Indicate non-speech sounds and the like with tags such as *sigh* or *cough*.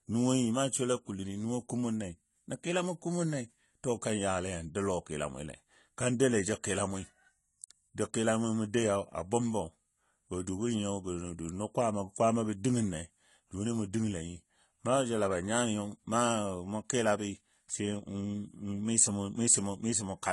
nuwoni na sɔla kuləni nuwo ku mʊnle nə kila mʊ ku mʊnle. To kan yale yan dou lɔ kila mʊile. Kan doule jə kila mʊi, *noise* jə kilamo mun douyo a bʊmbɔ. Tɔ jʊgo nyiyo *hesitation* nə Kwaamai kwaamagɔ dəngəle, jʊni mʊn dəngle nyi na jel a be nyaniyo na mu kɨlabi sai *hesitation* miso mu miso mu miso mu